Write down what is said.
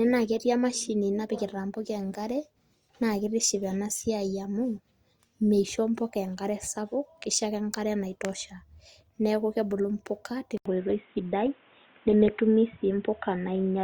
naa ketii emashini napikita kuna puka enkare naa kitiship ena siai amu misho mpuka enkare sapuk kisho ake enkare naitosha, neeku kebulu mpuka tenkoitoi sidai nemetumi sii mpuka nainyial